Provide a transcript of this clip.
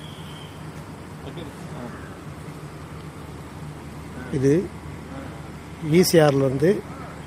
இது ஈசிஆர்லேருந்து